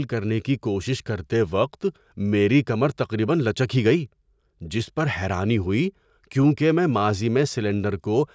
کرنے کی کوشش کرتے وقت میری کمر تقریبا لچک ہی گئی، جس پر حیرانی ہوئی کیونکہ میں ماضی میں سلنڈر کو